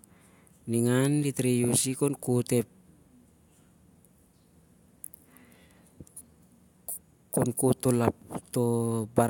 Ningan dit reh khot toh